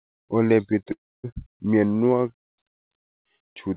Ole pitune mionwek chutok